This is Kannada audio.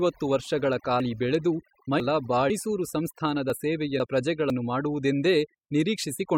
ಐವತ್ತು ವರ್ಷಗಳ ಕಾಲ ಬಾಳಿ ಬೆಳೆದು ಮೈಸೂರು ಸಂಸ್ಥಾನದ ಪ್ರಜೆಗಳ ಸೇವೆಯನ್ನು ಮಾಡುವುದೆಂದೇ ನಿರೀಕ್ಷಿಸಿಕೊಂಡಿದ್ದೆವು.